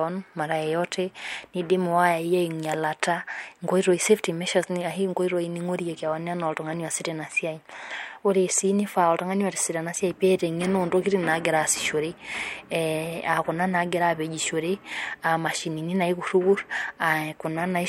oltungani kewon. nidim iwayai aingialata. inkoitoi ningorie kewon. nifaa sii pee iyiolou enkoitoi, aa Kuna naagira apejoshore.aa mashinini naikururkut.